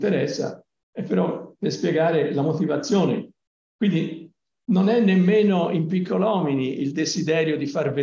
interessa, è però per spiegare la motivazione. Quindi non è nemmeno in piccolomini il desiderio di far